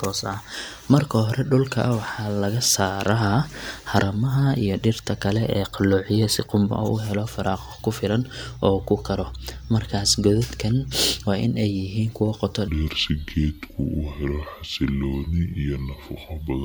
toos ah. Marka hore dhulka waxaa laga saaraa haramaha iyo dhirta kale ee qalloociya si qumbaha u helo firaaqo ku filan oo uu ku koro. Markaas kadib waxaa la qodaa godad ballaaran oo ku filan in xididka qumbaha si fiican ugu fido godadkaas godadkan waa in ay yihiin kuwo qoto dheer si geedku u helo xasillooni iyo nafaqo badan.